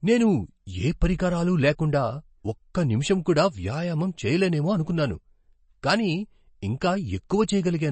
నేను ఏ పరికరాలు లేకుండా ఒక్క నిమిషం కూడా వ్యాయామం చేయలేనేమో అనుకున్నాను, కాని ఇంకా ఎక్కువ చేయగలిగాను.